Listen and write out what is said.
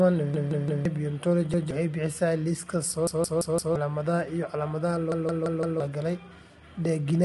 Phenotype Ontology waxay bixisaa liiska soo socda ee calaamadaha iyo calaamadaha loogu talagalay